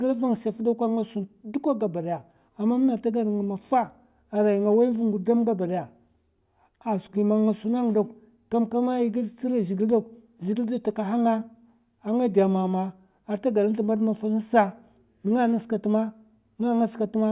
zhègil vang shafa dakwa a nga sun nt duka gabadaya a mamna man ta gad mafa arai nga wai vung gudam gabadaya a skwi man nga suna ngdok, kamkama è tsiriya zhègil dok, zhègil da takaha nga, a nga dè mama a ta gad n'slabad mafa ngasa, nènga nas kat ma, nènga nas kat ma